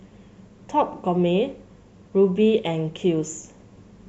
Top Gourmet Rubi and Kiehl's